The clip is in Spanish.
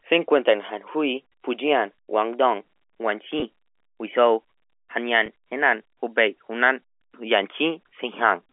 Se encuentra en Anhui, Fujian, Guangdong, Guangxi, Guizhou, Hainan, Henan, Hubei, Hunan, Jiangxi, Zhejiang.